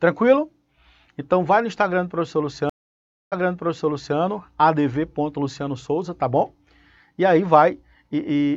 Tranquilo? Então vai no Instagram do professor Luciano, adv.luciano.souza, tá bom? E aí vai e,